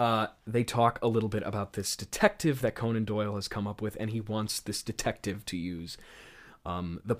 uh, they talk a little bit about this detective that Conan Doyle has come up with. And he wants this detective to use um, the